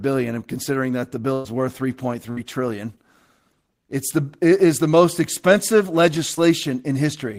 billion. Considering that the bill is worth 3.3 trillion, it's the it is the most expensive legislation in history.